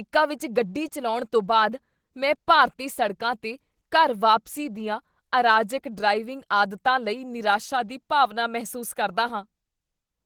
ਵਿੱਚ ਗੱਡੀ ਚੱਲਾਉਣ ਤੋਂ ਬਾਅਦ, ਮੈਂ ਭਾਰਤੀ ਸੜਕਾਂ 'ਤੇ ਘਰ ਵਾਪਸੀ ਦੀਆਂ ਅਰਾਜਕ ਡ੍ਰਾਈਵਿੰਗ ਆਦਤਾਂ ਲਈ ਨਿਰਾਸ਼ਾ ਦੀ ਭਾਵਨਾ ਮਹਿਸੂਸ ਕਰਦਾ ਹਾਂ।